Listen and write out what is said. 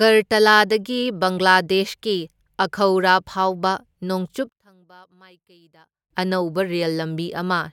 ꯑꯒꯔꯇꯂꯥꯗꯒꯤ ꯕꯪꯒ꯭ꯂꯥꯗꯦꯁꯀꯤ ꯑꯈꯧꯔꯥ ꯐꯥꯎꯕ ꯅꯣꯡꯆꯨꯞ ꯊꯪꯕ ꯃꯥꯏꯀꯩꯗ ꯑꯅꯧꯕ ꯔꯦꯜ ꯂꯝꯕꯤ ꯑꯃ